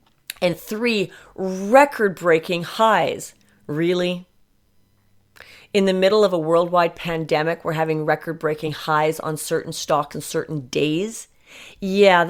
and three record breaking highs. Really? In the middle of a worldwide pandemic, we're having record breaking highs on certain stocks and certain days. Yeah,